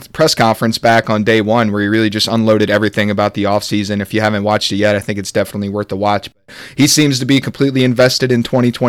press conference back on day one where he really just unloaded everything about the offseason. If you haven't watched it yet, I think it's definitely worth the watch. He seems to be completely invested in 2021,